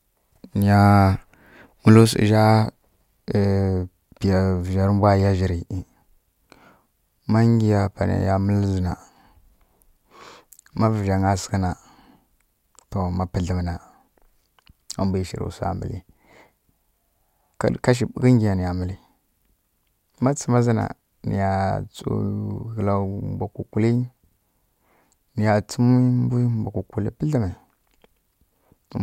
Niya wsǝzja piya vǝzjarǝ mbwa yazjǝri ma ngiya paneya mǝlǝzǝna ma vǝzjanga sǝghǝ na pa ma pǝdlǝmǝ na a mbwi shirǝ wsa mǝli kashi ɓughǝ ngiya niya mǝli ma tsǝma zǝ na nǝya tsu ghǝla mbwa kukuli niya tsǝmǝ mbwi bwa kukuli pǝdlǝmi nǝ